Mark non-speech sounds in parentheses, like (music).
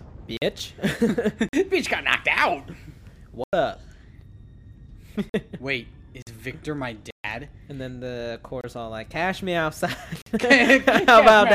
(laughs) Bitch got knocked out. What up? (laughs) Wait is Victor my dad? And then the chorus all like, cash me outside. (laughs) (laughs) How, about